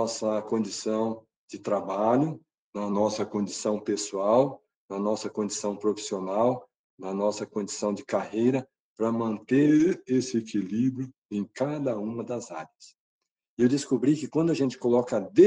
nossa condição de trabalho, na nossa condição pessoal, na nossa condição profissional, na nossa condição de carreira, para manter esse equilíbrio em cada uma das áreas. Eu descobri que quando a gente coloca Deus